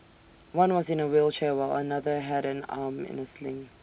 one was in A wheelchair while another had an arm in A sling